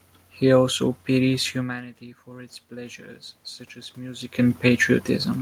He also pities humanity for its pleasures, such as music and patriotism.